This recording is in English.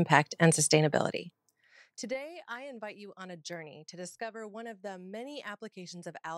impact and sustainability. Today, I invite you on a journey to discover one of the many applications of